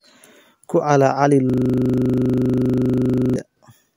Ku calaali